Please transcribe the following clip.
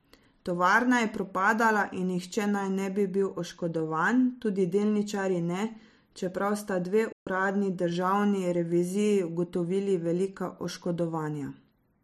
Tovarna je propadala in nihče naj ne bi bil oškodovan, tudi delničarji ne, čeprav sta dve uradni državni reviziji ugotovili velika oškodovanja.